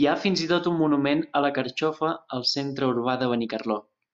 ha fins i tot un monument a la carxofa al centre urbà de Benicarló.